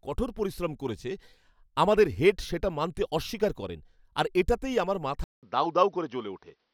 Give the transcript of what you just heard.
কঠোর পরিশ্রম করেছে আমাদের হেড সেটা মানতে অস্বীকার করেন আর এটাতেই আমার মাথাটা দাউ দাউ করে জ্বলে ওঠে!